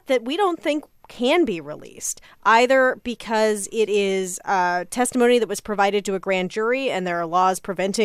that we don't think can be released, either because it is uh, testimony that was provided to a grand jury, and there are laws preventing